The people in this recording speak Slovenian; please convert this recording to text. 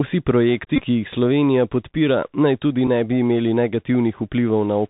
Vsi projekti, ki jih Slovenija podpira naj tudi ne bi imeli negativnih vplivov na